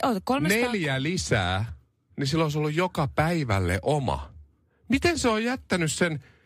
oot, 300... Neljä lisää, niin silloin olisi ollut joka päivälle oma. Miten se on jättänyt sen